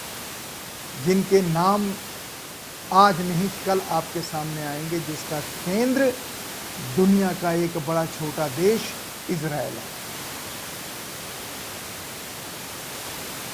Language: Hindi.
जिनके नाम आज नहीं कल आपके सामने आएंगे जिसका केंद्र दुनिया का एक बड़ा छोटा देश इसराइल है